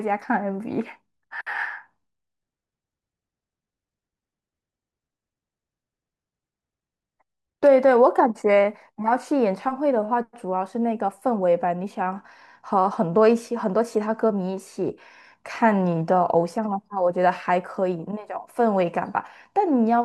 家看 MV。对对，我感觉你要去演唱会的话，主要是那个氛围吧。你想和很多一起，很多其他歌迷一起看你的偶像的话，我觉得还可以那种氛围感吧。但你要